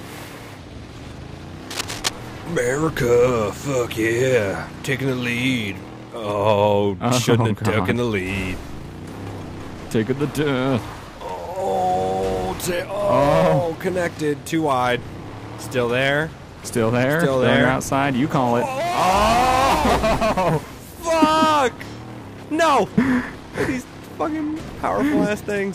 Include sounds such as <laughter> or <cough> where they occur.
America. Fuck yeah. Taking the lead. Oh, <laughs> oh shouldn't have God. taken the lead. Taking the death. Oh, oh, oh, connected. Too wide. Still there. Still there. Still there. Going outside. You call it. Oh! oh! Oh! Fuck! No! These fucking powerful ass things.